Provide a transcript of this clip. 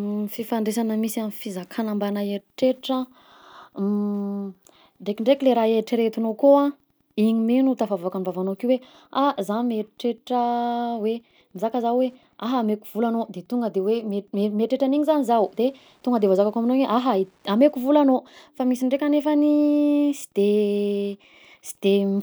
Fifandraizana misy amin'ny fizakana mbana eritreritra an, ndraikindraiky le raha eritreretinao koa igny mi no tafavoaka amy vavanao akeo hoe ah zah mieritreritra hoe, mizaka zah hoe aha meko vola anao, de tonga de hoe mie- mieritreritra agn'igny zagny zaho de tonga de voazakako aminao igny hoe aha ameko vola anao, fa misy ndraika nefany sy de sy de